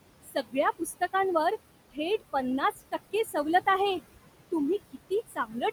सगळ्या पुस्तकांवर थेट पन्नास टक्के सवलत आहे. तुम्ही किती चांगलं